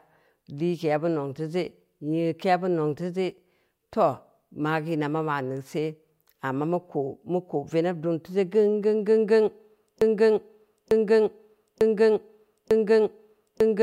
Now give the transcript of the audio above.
lii keya bu ningn teu ze, nyeukeya bu nengn teu zee, too, maagu ina ma ma’n neu see, amma mu ko’ mu ko’ veneb dun teu ze geung-geung-geung-geung, baa